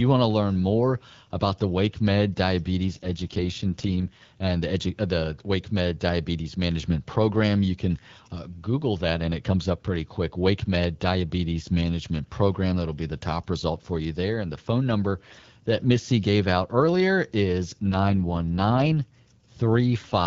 you want to learn more about the Wake Med Diabetes Education Team and the, edu- uh, the Wake Med Diabetes Management Program, you can uh, Google that and it comes up pretty quick. Wake Med Diabetes Management Program. That'll be the top result for you there. And the phone number that Missy gave out earlier is 919